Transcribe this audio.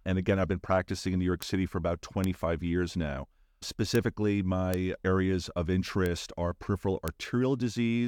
And again, I've been practicing in New York City for about 25 years now. Specifically, my areas of interest are peripheral arterial disease